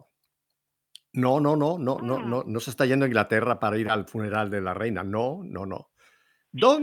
No, no, no, no, no, ah. no, no se está yendo a Inglaterra para ir al funeral de la reina. No, no, no. ¿Dónde